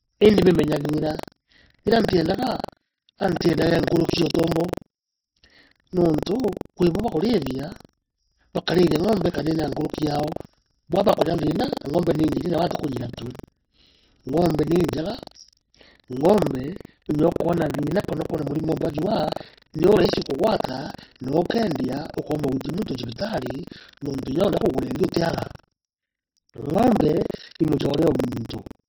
imemenyagiira, kira nitendaga aah, antiendaa inkurukia utombo, nuuntu, kwibo bakuruthia bakarithia ngombe ikanenea nkuruki yaao. Baao abakuria thiina, na ngombe ninyiri nawe atikunyira kiu. Ngombe kinya akoona thiina kana ukona murimo jwa mbajua ah, nio raisi kugwata, nakeendia, ukoomba gwikia muntu cibitari, nountu kinya wenda kugura ingi itiaga ngombe i muchoore o muntu.